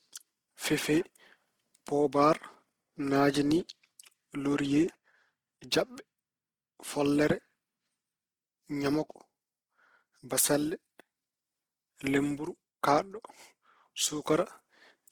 fefe, pobaar, naajini, loriye, jaɓɓe, follere, ñamoko, bassalle, lemmburu kaaɗɗo, suukara,